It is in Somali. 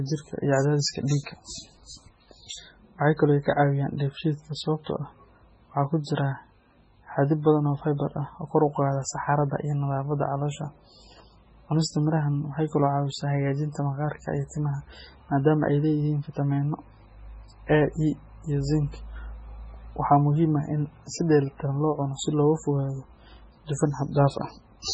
jirka iyo cadaadiska dhiigga. Waxaa kale oo ay ka caawiyaan dheefshiidka sababtoo ah waxaa ku jira xaddi badan oo fiber ah oo kor u qaada saxarada iyo nadaafadda caloosha. Cunista mirahan waxay kaloo caawisaa hagaajinta maqaarka iyo timaha maadaama ay leeyihiin fiitamiino A, E iyo zinc. Waxaa muhiim ah in si dheellitiran loo cuno si looga fogaado dufan xad dhaaf ah.